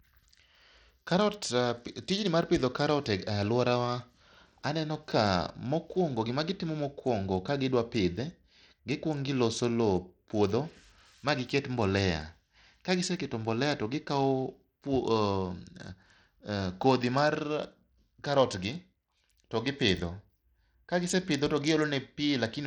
Karot ee tijni mar pidho karot e aluorawa, aneno ka mokuongo gima gitimo mokuongo ka gidwa pidhe, gikuongo giloso lowo, puodho ma giket mbolea. Ka giseketo mbolea to gikawo kodhi mar karot gi to gipidho. Kagisepidho to giolo negi pi lakini